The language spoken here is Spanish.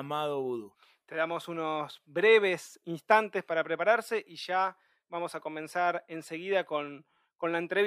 Amado Vudú. Te damos unos breves instantes para prepararse y ya vamos a comenzar enseguida con, la entrevista,